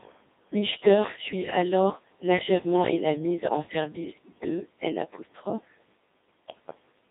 Mitscher suit alors l'achèvement et la mise en service de l'.